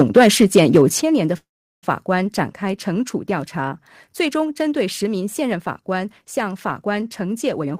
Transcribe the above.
垄断事件有牵连的法官展开惩处调查，最终针对十名现任法官向法官惩戒委员